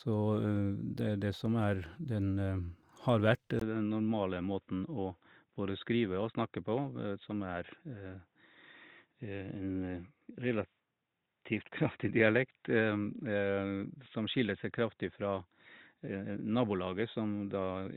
Så det er det som er den har vært den normale måten å både skrive og snakke på, som er en relativt kraftig dialekt, som skiller seg kraftig fra nabolaget, som da